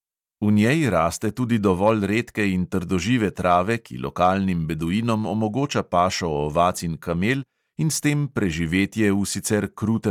V njej raste tudi dovolj redke in trdožive trave, ki lokalnim beduinom omogoča pašo ovac in kamel, in s tem preživetje v sicer krutem